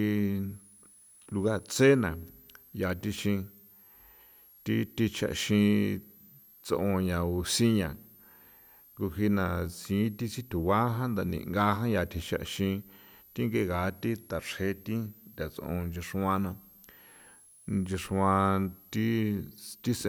nguji luga tsena ya thixin thi chaxin thi ts'on ya guxian nguji na sithi situajan ntha ninga jan thi xaxin thi ngue ha thi dachre thi ndats'un ndaxruan thi se